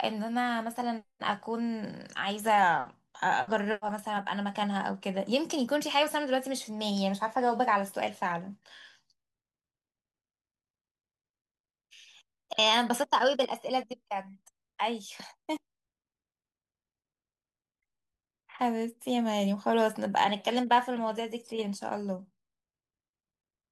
ان انا مثلا اكون عايزة اجربها مثلا ابقى انا مكانها او كده يمكن يكون في حاجة بس انا دلوقتي مش في دماغي يعني مش عارفة اجاوبك على السؤال فعلا آه، انا انبسطت قوي بالاسئلة دي بجد ايوه حبيبتي يا مريم خلاص نبقى نتكلم بقى في المواضيع دي كتير ان شاء الله